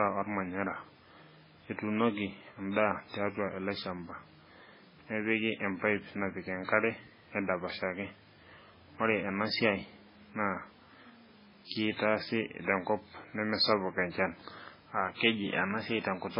ormanyara etunoki endaa tiatua ele shamba nepiki empaip napik enkare aidapashaki ore ena siai naa kitaasi tenkop nemesapuk enchan aa keji ena siai tenkop